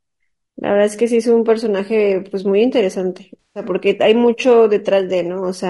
La verdad es que sí es un personaje, pues muy interesante. O porque hay mucho detrás de, ¿no? O